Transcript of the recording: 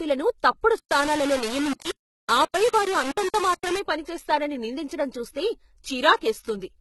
వ్యక్తులను తప్పుడు స్థానాలలో నియమించి, ఆపై వారు అంతంతమాత్రమే పనిచేస్తారని నిందించడం చూస్తే చిరాకేస్తుంది.